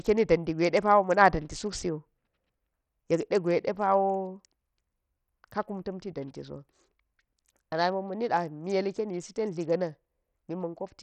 nig we mna danti suksi wu, yek de gwe depawo ka kum tamti dafi so am ma mo ma̱n ni da mi yilkeni si ten tliganan mi ma̱n